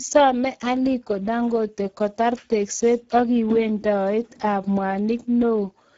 Kisome Aliko Dangote kotar tekseet apkiwandeet ap mwanik neo